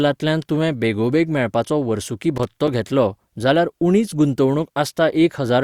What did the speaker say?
तुवें बेगोबेग मेळपाचो वर्सुकी भत्तो घेतलो, जाल्यार उणीच गुंतवणूक आसता एक हजार